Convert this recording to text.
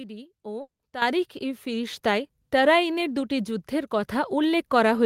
ও তারিখ ই ফিরিশতায় তরাইনের দুটি যুদ্ধের কথা উল্লেখ করা